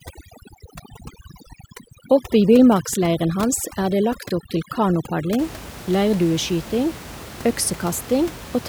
Oppe i villmarksleiren hans er det lagt opp til kanopadling, leirdueskyting, øksekasting og